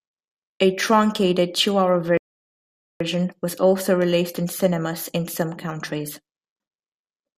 A truncated two-hour version was also released in cinemas in some countries.